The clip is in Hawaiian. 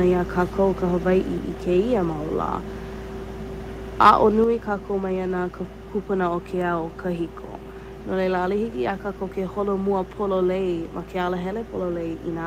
iā kākou ka Hawaiʻi i kēia mau lā. Aʻo nui kākou mai iā nā kūpuna o ke au kāhiko. No laila ʻaʻole hiki iā kākou ke holomua pololei ma ke alahele pololei inā